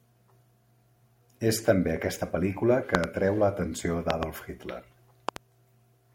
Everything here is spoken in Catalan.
És també aquesta pel·lícula que atreu l'atenció d'Adolf Hitler.